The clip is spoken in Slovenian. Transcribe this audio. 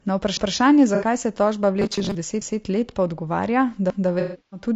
Na vprašanje, zakaj se tožba vleče že deset let, pa odgovarja, da verjetno